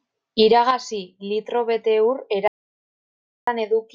Iragazi, litro bete ur bertan eduki